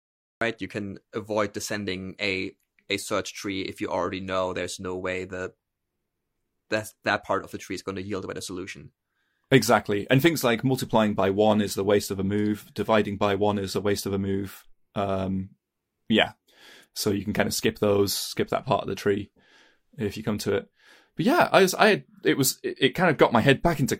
right? You can avoid descending a a search tree if you already know there's no way the that that part of the tree is going to yield a better solution. Exactly, and things like multiplying by one is the waste of a move, dividing by one is the waste of a move, um, yeah, so you can kind of skip those, skip that part of the tree if you come to it. But yeah, I was, I had, it was it, it, kind of got my head back into